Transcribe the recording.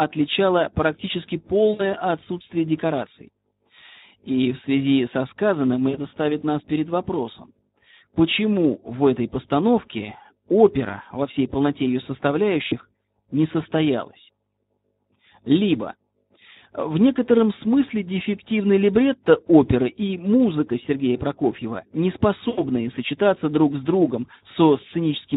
отличало практически полное отсутствие декораций. И в связи со сказанным это ставит нас перед вопросом. Почему в этой постановке опера во всей полноте ее составляющих не состоялась? Либо – в некотором смысле дефективный либретто оперы и музыка Сергея Прокофьева, не способные сочетаться друг с другом со сценическим